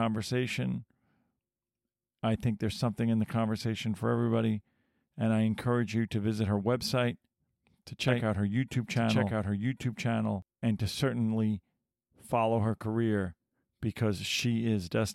conversation. I think there's something in the conversation for everybody, and I encourage you to visit her website, to check out her YouTube channel, and to certainly follow her career because she is destined